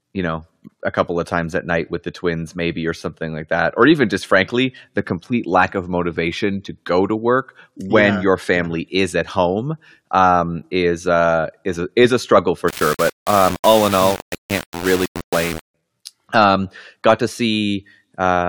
you know, a couple of times at night with the twins, maybe, or something like that. Or even just frankly, the complete lack of motivation to go to work when yeah. your family is at home um, is uh, is a, is a struggle for sure. But um, all in all, mm. I can't really complain. Um, got to see uh,